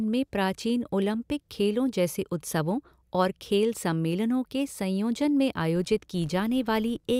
में प्राचीन ओलंपिक खेलों जैसे उत्सवों और खेल सम्मेलनों के संयोजन में आयोजित की जाने वाली